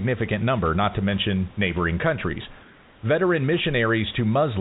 significant number, not to mention neighboring countries. Veteran missionaries to